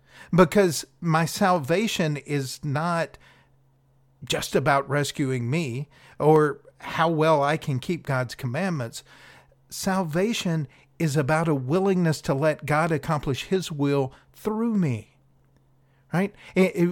because my salvation is not just about rescuing me or how well I can keep God's commandments. Salvation is about a willingness to let God accomplish His will through me. Right? It,